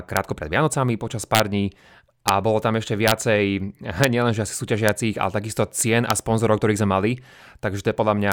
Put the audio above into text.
krátko pred Vianocami počas pár dní a bolo tam ešte viacej nielenže asi súťažiacich, ale takisto cien a sponzorov, ktorých sme mali. Takže to je podľa mňa